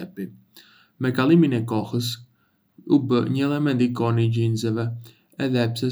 xhepi. Me kalimin e kohës, u bë një element ikonë i xhinseve, edhe pse